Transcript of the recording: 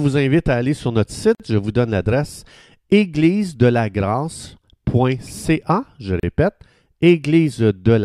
vous invite à aller sur notre site. Je vous donne l'adresse églisedelagrâce.ca. Je répète, Église de la